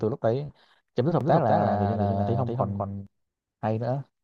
từ lúc đấy chấm dứt hợp tác là kiểu như là thấy không còn hay nữa